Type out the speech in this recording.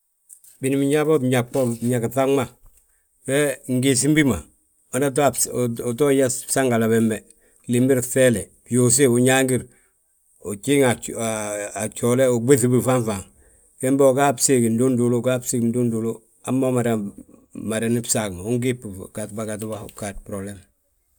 Wini binyaa mñege bo, mñege ŧagma, we ngiisim bima. Unan to, uto yaa bsangala bembe, blimbiri, ŧeele, byuusi uñangir, ujiiŋa gjoole, uɓéŧibi fafaŋ. Wembe, ugaa bsiigi bduduulu, ugaa bsiigi nduduulu. Hamma, umada madani bsaagi ma. Ungiibi gatibagatiba, ugaadi broblem.